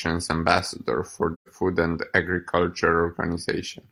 Nations Ambassador for Food and Agriculture Organization.